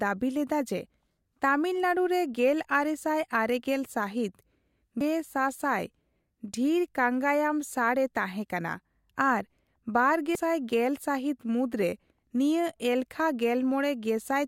ᱫᱟᱹᱵᱤ ᱞᱮᱫᱟ ᱡᱮ ᱛᱟᱢᱤᱞᱱᱟᱰᱩ ᱨᱮ ᱜᱮᱞᱟᱨᱮᱥᱟᱭ ᱟᱨᱮᱜᱮᱞ ᱥᱟᱦᱤᱛ ᱜᱮ ᱥᱟᱥᱟᱭ ᱰᱷᱤᱨ ᱠᱟᱝᱜᱟᱭᱟᱢ ᱥᱟᱸᱲ ᱮ ᱛᱟᱦᱮᱸᱠᱟᱱᱟ ᱟᱨ ᱵᱟᱨᱜᱮᱥᱟᱭ ᱜᱮᱞ ᱥᱟᱦᱤᱛ ᱢᱩᱫᱨᱮ ᱱᱤᱭᱟᱹ ᱮᱞᱠᱷᱟ ᱜᱮᱞᱢᱚᱲᱮ ᱜᱮᱥᱟᱭ